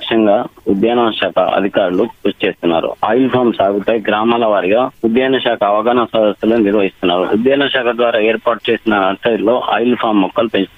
లక్ష్యంగా ఉద్యానవన శాఖ అధికారులు కృషి చేస్తున్నారు ఆయిల్ ఫామ్ సాగుపై గ్రామాల వారిగా ఉద్యాన శాఖ అవగాహన సదస్సులు నిర్వహిస్తున్నారు ఉద్యాన శాఖ ద్వారా ఏర్పాటు చేసిన నర్సరీలో ఆయిల్ ఫామ్ మొక్కలు